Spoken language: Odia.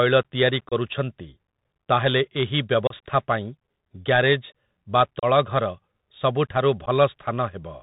ତୈଳ ତିଆରି କରୁଛନ୍ତି, ତା'ହେଲେ ଏହି ବ୍ୟବସ୍ଥା ପାଇଁ ଗ୍ୟାରେଜ୍ ବା ତଳଘର ସବୁଠାରୁ ଭଲ ସ୍ଥାନ ହେବ ।